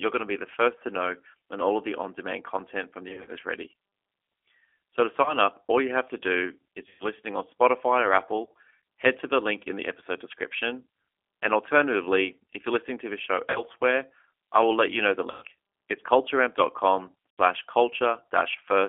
you're going to be the first to know when all of the on demand content from the event is ready. So, to sign up, all you have to do is listening on Spotify or Apple, head to the link in the episode description. And alternatively, if you're listening to the show elsewhere, I will let you know the link. It's cultureamp.com slash culture dash first